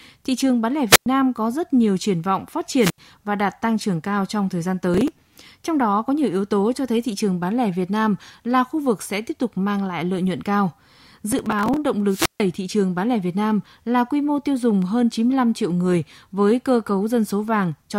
thị trường bán lẻ Nam có rất nhiều triển vọng phát triển và đạt tăng trưởng cao trong thời gian tới. Trong đó có nhiều yếu tố cho thấy thị trường bán lẻ Việt Nam là khu vực sẽ tiếp tục mang lại lợi nhuận cao. Dự báo động lực đẩy thị trường bán lẻ Việt Nam là quy mô tiêu dùng hơn 95 triệu người với cơ cấu dân số vàng cho